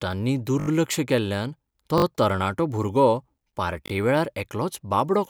इश्टांनी दुर्लक्ष केल्ल्यान तो तरणाटो भुरगो पार्टेवेळार एकलोच बाबडो